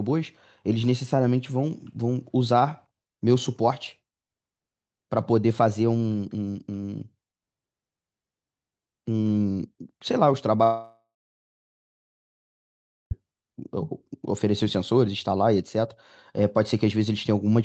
robôs, eles necessariamente vão, vão usar meu suporte para poder fazer um, um, um- em, sei lá, os trabalhos o- oferecer os sensores, instalar e etc. É, pode ser que às vezes eles tenham alguma